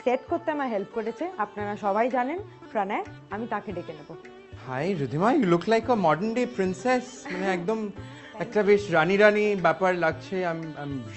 set করতে আমার help করেছে আপনারা সবাই জানেন প্রাণায় আমি তাকে ডেকে নেব hi Rudhima you look like a modern day princess মানে একদম একটা বেশ রানি রানি ব্যাপার লাগছে আই এম